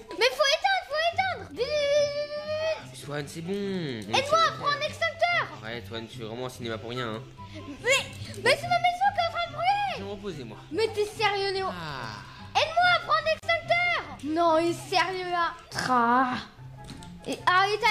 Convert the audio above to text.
Mais faut éteindre, faut éteindre. Swan, c'est bon. Aide-moi à prendre un extincteur. Ouais, Swan, tu es vraiment un cinéma pour rien. Hein. Mais, mais c'est ma maison qui est en train de brûler. Je vais me reposer, moi. Mais t'es sérieux, Néo ah. Aide-moi à prendre un extincteur. Non, il est sérieux là Trah. Et à étage